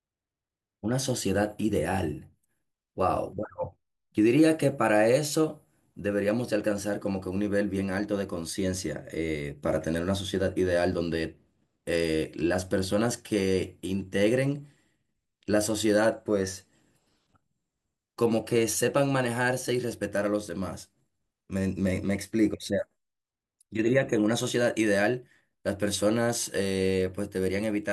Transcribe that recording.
Una sociedad ideal. Wow. Bueno, yo diría que para eso deberíamos de alcanzar como que un nivel bien alto de conciencia eh, para tener una sociedad ideal donde eh, las personas que integren la sociedad, pues como que sepan manejarse y respetar a los demás. Me, me- me explico. O sea, yo diría que en una sociedad ideal, las personas eh, pues deberían evitar